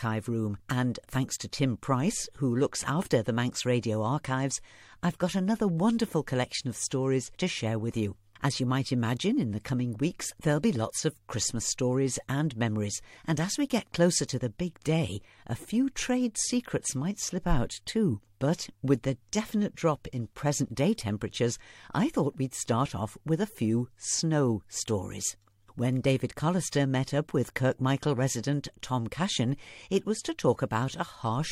Archive Room. And thanks to Tim Price, who looks after the Manx Radio archives, I've got another wonderful collection of stories to share with you. As you might imagine, in the coming weeks, there'll be lots of Christmas stories and memories. And as we get closer to the big day, a few trade secrets might slip out too. But with the definite drop in present day temperatures, I thought we'd start off with a few snow stories. When David Callister met up with Kirkmichael resident Tom Cashin, it was to talk about a harsh